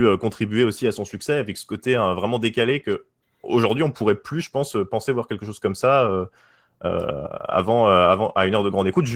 contribuer aussi à son succès avec ce côté hein, vraiment décalé que aujourd'hui on pourrait plus, je pense, penser voir quelque chose comme ça euh, avant, euh, avant, à une heure de grande écoute,